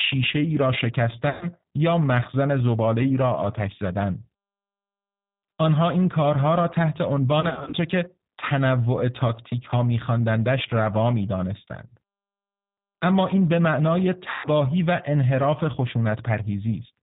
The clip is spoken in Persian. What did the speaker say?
شیشه ای را شکستن یا مخزن زباله ای را آتش زدن. آنها این کارها را تحت عنوان آنچه که تنوع تاکتیک ها میخواندندش روا میدانستند. اما این به معنای تباهی و انحراف خشونت پرهیزی است.